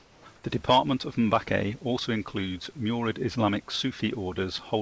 The Department of Mbacke also includes Murid Islamic Sufi order's holy